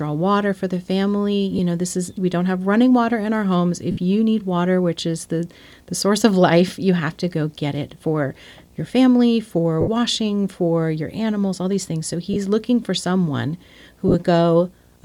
draw water for the family. You know, this is, we don't have running water in our homes. If you need water, which is the, the source of life, you have to go get it for your family, for washing, for your animals, all these things. So he's looking for someone who would go